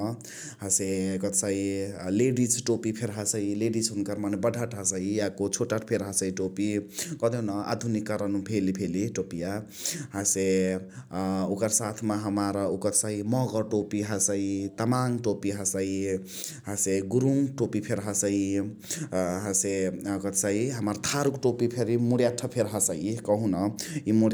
। हसे कथसाइ लेडिस टोपी फेरी हसइ लेडिस हुनुकर बडहट हसइ याको छोटहट फेरी हसइ टोपी कदेउन आधुनिकरणा भेली भेली टोपिया । हसे अ ओकर साथ मा हमार उ कथसाइ मगर टोपी हसइ, तामाङ टोपी हसइ हसे गुरुङ टोपी फेरी हसइ । अ हसे कथसाइ हमार थारु क टोपी फेरी मुणयाठा फेइ हसइ इहे कहुन इ